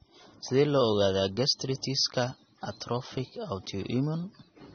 Sidee loo ogaadaa gastritis-ka atrophic autoimmune?